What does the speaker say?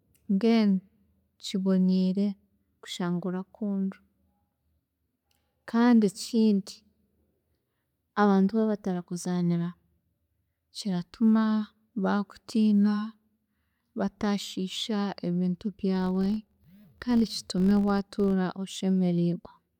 Mbwenu kiboniire kushanga orakundwa, kandi ekindi abantu baaba batarakuzaaniraho kiratuma baakutiina batashiisha ebintu byaawe kandi kitume waatuura oshemereirwe.